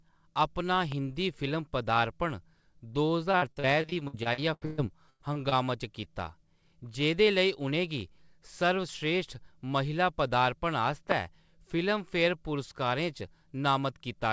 अपना हिंदी फ़िल्म पदार्पण दो ज्हार त्रै दी मजाहिया फ़िल्म हंगामा च कीता, जेह्‌दे लेई उʼनें गी सर्वश्रेश्ठ महिला पदार्पण आस्तै फ़िल्मफ़ेयर पुरस्कारें च नामत कीता